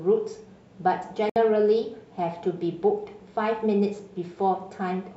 route but generally have to be booked five minutes before time